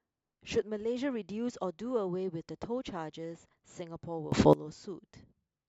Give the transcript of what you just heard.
should Malaysia reduce or do away with the toll charges Singapore will follow suit